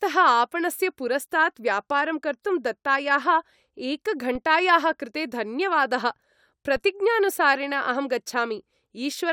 आपणस्य पुरस्तात् व्यापारं कर्तुं दत्तायाः एकघण्टायाः कृते धन्यवादः। प्रतिज्ञानुसारेण अहं गच्छामि, ईश्वरः